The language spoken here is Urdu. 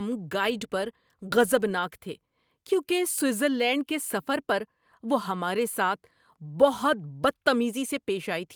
گائیڈ پر غضبناک تھے کیونکہ سوئٹزرلینڈ کے سفر پر وہ ہمارے ساتھ بہت بدتمیزی سے پیش آئی تھی۔